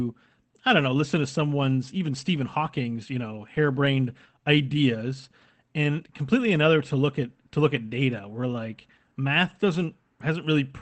i don't know listen to someone's even stephen hawking's you know harebrained ideas and completely another to look at to look at data where like math doesn't hasn't really